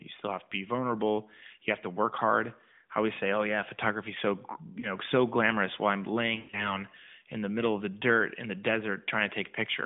you still have to be vulnerable you have to work hard i always say oh yeah photography's so you so glamorous while i'm laying down in the middle of the dirt in the desert trying to take a picture